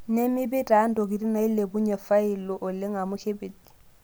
Nemipik taa ntokitin naailepunye falio oleng amu kepej.